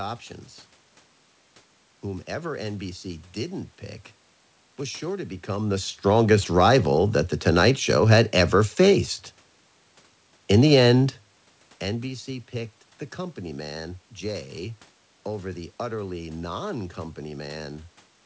options. Whomever NBC didn't pick was sure to become the strongest rival that The Tonight Show had ever faced. In the end, NBC picked the company man, Jay, over the utterly non company man,